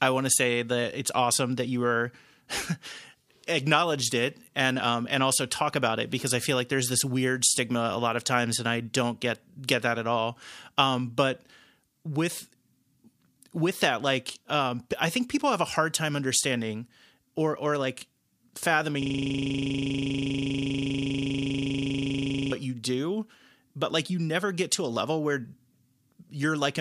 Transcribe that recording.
I want to say that it's awesome that you were. acknowledged it and um, and also talk about it because I feel like there's this weird stigma a lot of times and I don't get get that at all. Um, but with with that, like um, I think people have a hard time understanding or or like fathoming what you do, but like you never get to a level where you're like